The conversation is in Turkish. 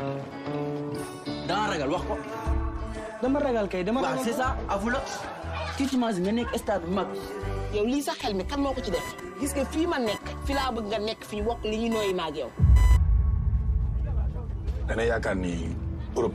da ragal wax ko. dama ragal kay dama ragal c'est ça afu ki tu t'imagines nga nekk stade bu mag. yow li sa xel mi kan moko ci def. gis nga fi ma nek fi la bëgg nga nek fi wax li ñu noy mag yow. dana yaakaar ni Europe